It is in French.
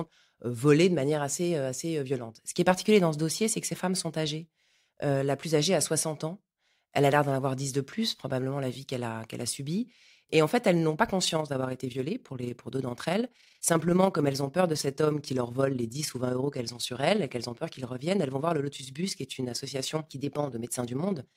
euh, volées de manière assez, euh, assez euh, violente. Ce qui est particulier dans ce dossier, c'est que ces femmes sont âgées. la plus âgée a 60 ans. Elle a l'air d'en avoir 10 de plus, probablement la vie qu'elle a, qu'elle a subie. Et en fait, elles n'ont pas conscience d'avoir été violées pour, les, pour deux d'entre elles. Simplement, comme elles ont peur de cet homme qui leur vole les 10 ou 20 euros qu'elles ont sur elles, et qu'elles ont peur qu'il revienne, elles vont voir le Lotus Bus, qui est une association qui dépend de Médecins du Monde